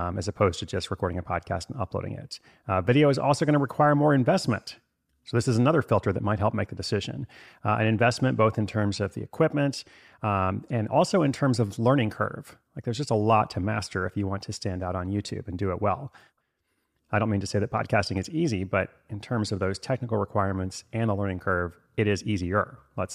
um, as opposed to just recording a podcast and uploading it. Uh, video is also going to require more investment. So this is another filter that might help make the decision. Uh, an investment both in terms of the equipment um, and also in terms of learning curve. Like there's just a lot to master if you want to stand out on YouTube and do it well. I don't mean to say that podcasting is easy, but in terms of those technical requirements and the learning curve, it is easier, let's